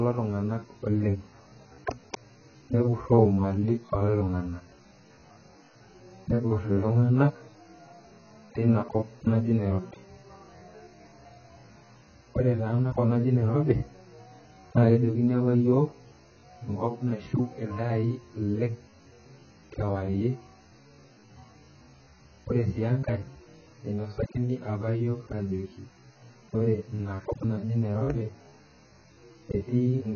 tung'anak oleng nepurro imali oltung'anak negorr iltung'anak teina kop naji nairobi ore taa enakop naji nairobi naa kejokini apa iyiok enkop naishiu iltai oleng kewarie ore sii enkae einosakini apa iyiok ajoki ore inakop naji nairobi etii